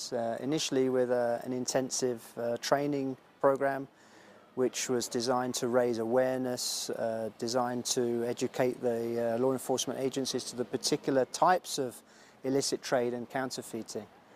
uh, initially with uh, an intensive uh, training program which was designed to raise awareness, uh, designed to educate the uh, law enforcement agencies to the particular types of illicit trade and counterfeiting.